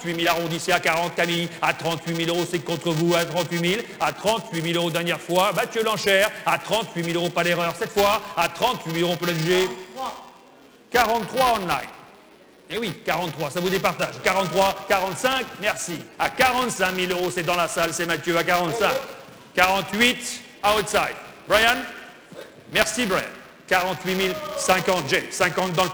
000, arrondissez à 40 Camille. À 38 000 euros, c'est contre vous. À 38 000. À 38 000 euros, dernière fois, Mathieu l'enchère. À 38 000 euros, pas d'erreur cette fois. À 38 000 euros, on peut le juger. 43 online. Eh oui, 43, ça vous départage. 43, 45, merci. À 45 000 euros, c'est dans la salle, c'est Mathieu, à 45. 48, outside. Brian Merci, Brian. 48 000, 50 Jay, 50 dans le